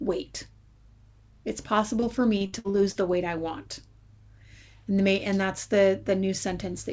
weight it's possible for me to lose the weight i want and the and that's the the new sentence that